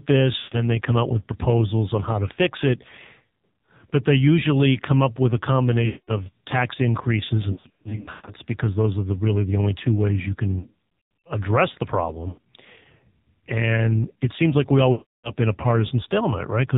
this then they come out with proposals on how to fix it. But they usually come up with a combination of tax increases and spending cuts because those are the, really the only two ways you can address the problem. And it seems like we always up in a partisan stalemate, right? Because